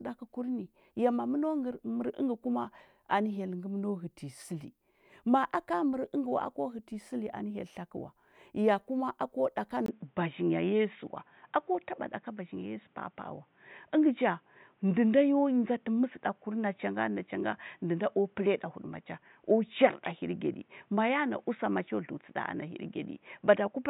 məsəɗakəkur ni, ya ma məno mər mər ŋgə kuma, anə hyel ngə məno hətə nyi səli. Ma aka mər əngə wa, a ko hətə nyi səli anə hyel tlakə wa, ya kuma a ko ɗa ka bazhinya yesu wa, a ko taɓa ɗa ka bazhinya yesu pa apa a wa. Əngə ja, ndə nda yo ngatə məsəɗakəkur na cha nga na cha nga ndə nda o pəliya ɗa huɗama cha, o char ɗa hirgyaɗi. Ma ya na usama, cho dləutsə ɗa ana hirgyaɗi. Bada ku